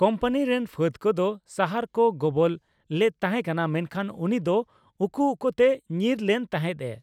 Company ᱨᱮᱱ ᱯᱷᱟᱹᱫ ᱠᱚᱫᱚ ᱥᱟᱦᱟᱨ ᱠᱚ ᱜᱚᱵᱚᱞ ᱞᱮᱫ ᱛᱟᱦᱮᱸ ᱠᱟᱱᱟ, ᱢᱮᱱᱠᱷᱟᱱ ᱨᱟᱱᱤ ᱫᱚ ᱩᱠᱩ ᱩᱠᱩ ᱛᱮ ᱧᱤᱨ ᱞᱮᱱ ᱛᱟᱦᱮᱸᱫ ᱼᱮ ᱾